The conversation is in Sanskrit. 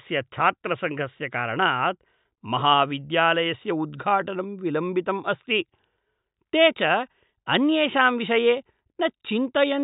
छात्रसङ्घस्य कारणात् महाविद्यालयस्य उद्घाटनं विलम्बितम् अस्ति, ते च अन्येषां विषये न चिन्तयन्त्येव।